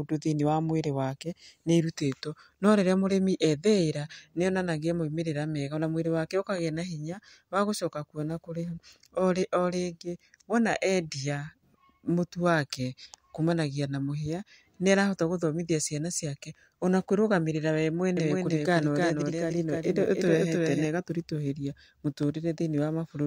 mũndũ thĩiniĩ wa mũĩrĩ wake nĩ irutĩtwo. No rĩrĩa mũrĩmi ethĩĩra, nĩ onanagia maumĩrĩra mega ona mwĩrĩ wake ũkagĩa na hinya wa gũcoka kuo na kũrĩma. Orĩngĩ, wona endia mũtu wake kumanagia na mũhĩa, nĩarahota gũthomithia ciana ciake ona kũĩrũgamĩrĩra we mwenyewe kũringana na ũrĩa thirikari ĩno ĩtũrehete na ĩgatũritũhĩria mũtũrĩre thĩiniĩ wa mabũrũri